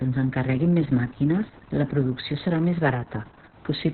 ens encarreguin més màquines, la producció serà més barata,